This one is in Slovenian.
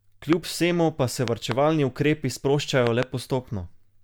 Kjub vsemu pa se varčevalni ukrepi sproščajo le postopno.